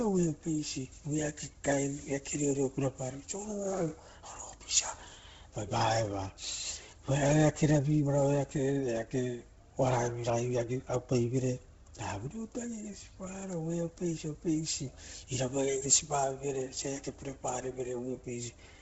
eake reoreo puraparivere ra oisio auro apeisia, uva vaeva ora eakeravi oara ragai aue paivere ravurivira rutu ageagesipara oo apeisirapeisi iravu ageagesipavevere viapasa eake pura parevere o apeisi